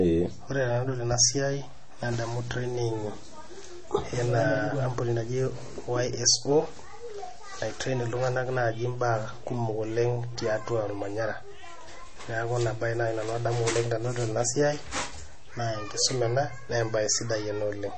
Ore enadol enasiai, nadamu training oshi enkampuni naji YSO, nai train iltung'anak naji mbaa kumok oleng tiatua ormanyara. Neeku inabae nai nanu adamu oleng tenadol enasiai, nenkisuma ena, nebae sidai ena oleng.